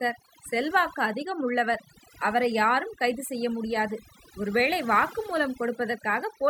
செல்வாக்கு அதிகம் உள்ளவர் அவரை யாரும் கைது செய்ய முடியாது ஒருவேளை வாக்குமூலம் கொடுப்பதற்காக